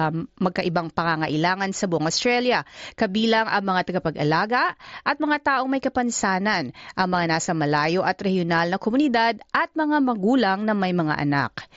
um, magkaibang pangangailangan sa buong Australia, kabilang ang mga tagapag-alaga at mga taong may kapansanan, ang mga nasa malayo at rehiyonal na komunidad at mga magulang na may mga anak.